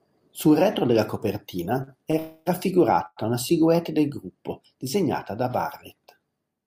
Sul retro copertina è raffigurata una silhouette del gruppo, disegnata da Barrett.